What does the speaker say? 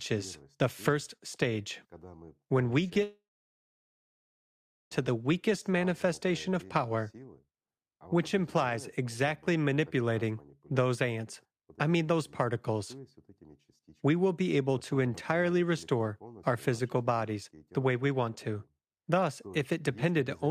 reaches the first stage, when we get to the weakest manifestation of power, which implies exactly manipulating those ants, I mean those particles, we will be able to entirely restore our physical bodies the way we want to. Thus, if it depended